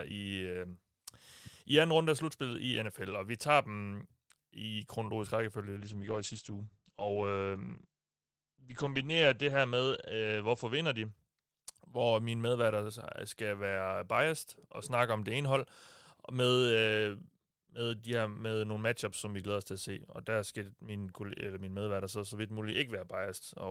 i, øh, i anden runde af slutspillet i NFL, og vi tager dem i kronologisk rækkefølge, ligesom vi gjorde i sidste uge. Og øh, vi kombinerer det her med, øh, hvorfor vinder de, hvor mine medværter skal være biased og snakke om det ene hold, med øh, med, de her, med nogle matchups, som vi glæder os til at se. Og der skal min, eller min medværter så, så vidt muligt ikke være biased.